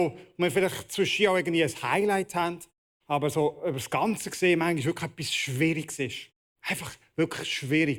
wo wir vielleicht zwischen auch irgendwie ein Highlight haben, aber so über das Ganze gesehen manchmal wirklich etwas Schwieriges ist. Einfach wirklich schwierig.